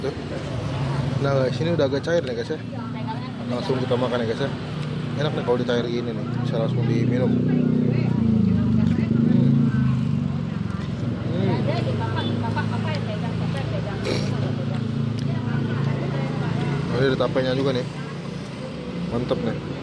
gitu. Nah guys, ini udah agak cair nih guys ya. Langsung kita makan ya guys ya. Enak nih kalau dicair gini nih, bisa langsung diminum. ini ada tapenya juga nih mantep nih